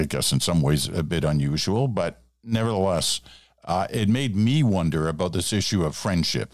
guess, in some ways a bit unusual. But nevertheless, uh, it made me wonder about this issue of friendship